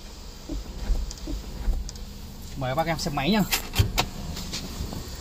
Mời các bác em xem máy nhá